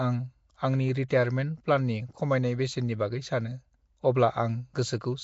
आं आंनि रिटायारमेन्ट प्लाननि खमायनाय बेसेननि बागै सानो, अब्ला आं गोसोखौ